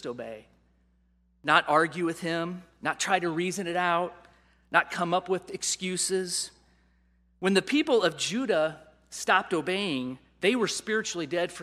obey. Not argue with Him, not try to reason it out, not come up with excuses. When the people of Judah stopped obeying, they were spiritually dead for